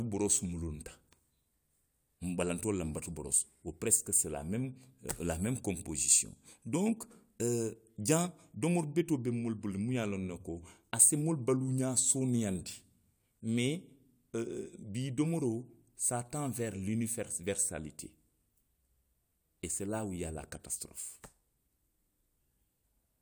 nbatuburosi mulunta. Balantoolu la nbatuburosi, wo peresiko see la memu, la memu konpoosisiyoŋo. Donku, jaŋ domori betoo be moolu bulule muŋ ye a loŋ ne ko a si moolu baluuňaa sooneyaandi, mee, oo. oo bii domoroo, saa taŋ weeri linifeeri. werisiyaalitee. E see laa uu iliyaa la katasitorofu.